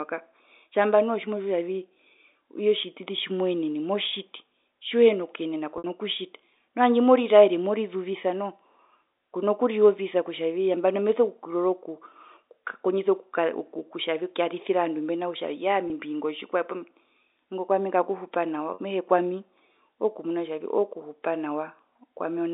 kako tjamba noho tjimotjiwa kutjavii itjo tjititi tjimoenene motjiti tjiuho kuyenena kona kutjita nu hanjde moriraere morizuvisa noho kona kuriwovisa kutjavii nambano meso kurora oku okukondjisa okae kutjavii okuyarisira ovandu mbena kutjavii yaa ami mbihinga otjikwae poo ingo kwami kakuhupa nawa mehee kwami ookumuna kutjavi oo kuhupa nawa kwami